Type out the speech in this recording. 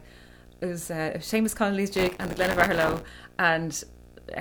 it was uh, Seamus Connolly's jig and the Glen of Aherlow, and